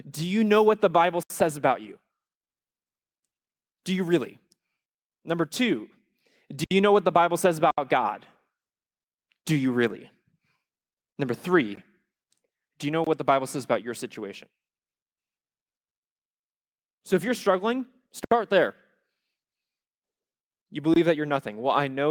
do you know what the Bible says about you? Do you really? Number two, do you know what the Bible says about God? Do you really? Number three, do you know what the Bible says about your situation? So if you're struggling, start there. You believe that you're nothing. Well, I know